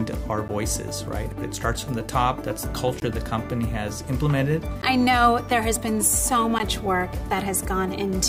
to our voices, right? It starts from the top. That's the culture the company has implemented. I know there has been so much work that has gone into